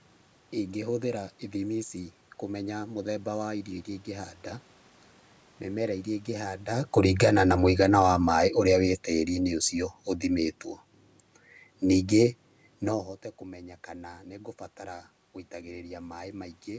Ingĩhũthĩra ithimi ici kũmenya mũthemba wa irio irĩa ingĩhanda, mĩmera ĩrĩa ingĩhanda kũringana na mũigana wa maĩ ũrĩa wĩ tĩĩri-ni ũcio ũthimĩtwo. Ningĩ no hote kũmenya kana nĩngũbatara gũitagĩrĩria maĩ maingĩ,